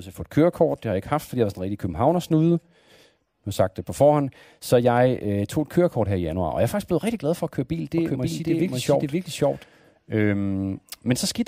til at få et kørekort. Det har jeg ikke haft, fordi jeg var sådan en rigtig københavnersnude nu sagt det på forhånd. Så jeg øh, tog et kørekort her i januar, og jeg er faktisk blevet rigtig glad for at køre bil. Det må jeg sige, det er virkelig sjovt. Øhm, men så skete